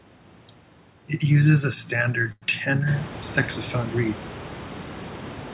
It uses a standard tenor saxophone reed.